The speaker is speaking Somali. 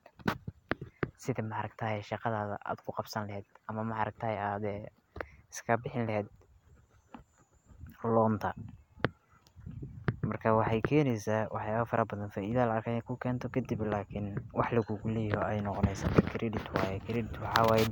sidan marktah shaqadada ad ku qabsani lahad ama markta ah aad iska bixini lahad loadada marka waxay kanaysah wax yaba farabadan faaida aya ku ganytoh ka dhib nah wax lagu lahay aya noqnasoh giiridada waya